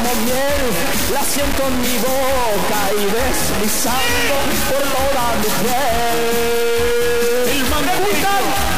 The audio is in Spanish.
miel. La siento en mi boca y deslizando por toda mi piel. El mancuito.